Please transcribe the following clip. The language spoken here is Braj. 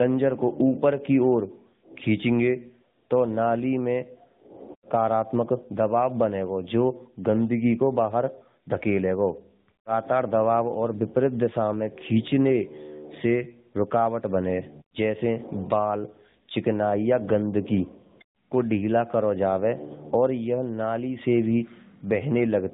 प्लांजर को ऊपर की ओर खीचेंगे तो नाले में अक्रात्मक दवाब बनेगो। जो गंदगी को बाहर धकेलोगो। लगातार दबाव, और विपरीत दिशा में खींचने से रुकावट बने। जैसे बल चिकना या गंदगी को ढीला करो जावे। और यह नाले से भी बहाने लगती